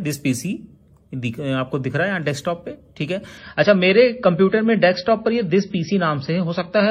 this PC दिख, आपको दिख रहा है यहाँ डेस्कटॉप पे ठीक है अच्छा मेरे कंप्यूटर में डेस्कटॉप पर ये दिस पीसी नाम से है हो सकता है